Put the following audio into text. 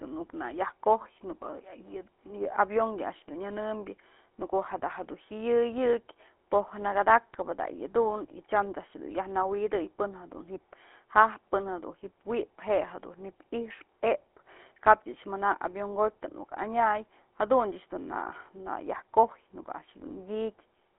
dun nuk yajkoj në ko'o yë avion yë a'ax dun nyënëmbyë, në ko'o da jedun jyayëyëk po'oj nëkadakëp da ya dun, tyam a'ax dun yaj nëwi'idëy pën dun ji'ib jajpë pën du ji'ib wyjpë je'e jadun ji'ib i'ixpë e'epë, kap ëch mana avion jotyë nuk anyäy jadun ëch dun na yaj kojyë në ko'o a'ax jedun wi'idyë.